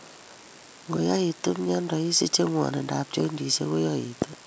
Nkoyaitu miondo isiche ng'wanidab joindisiek koyoitu